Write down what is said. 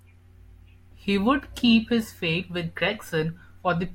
He would keep his faith with Gregson for the